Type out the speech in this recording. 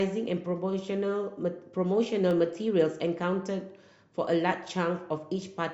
and promotional promotional materials accounted for a large chunk of each party